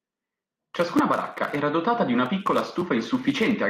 Ciascuna baracca era dotata di una piccola stufa insufficiente a